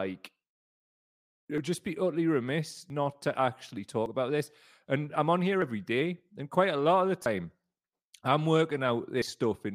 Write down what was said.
like it would just be utterly remiss not to actually talk about this. And I'm on here every day, and quite a lot of the time, I'm working out this stuff in